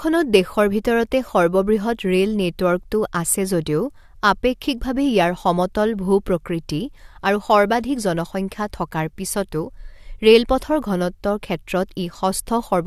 দেশৰ ভিতৰতে সৰ্ববৃহৎ ৰে'ল নেটৱৰ্কটো আছে যদিও আপেক্ষিকভাৱে ইয়াৰ সমতল ভূপ্ৰকৃতি আৰু সৰ্বাধিক জনসংখ্যা থকাৰ পিছতো ৰে'লপথৰ ঘনত্ব ক্ষেত্ৰত ই ষষ্ঠ